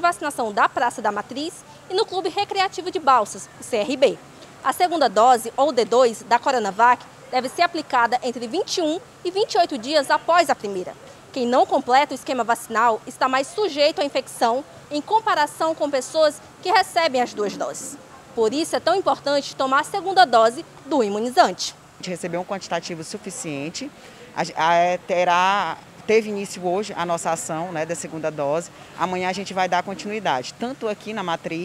vacinação da Praça da Matriz e no Clube Recreativo de Balsas, o CRB. A segunda dose, ou D2, da Coronavac deve ser aplicada entre 21 e 28 dias após a primeira. Quem não completa o esquema vacinal está mais sujeito à infecção em comparação com pessoas que recebem as duas doses. Por isso é tão importante tomar a segunda dose do imunizante. Receber um quantitativo suficiente a, a, terá teve início hoje a nossa ação né, da segunda dose. Amanhã a gente vai dar continuidade, tanto aqui na matriz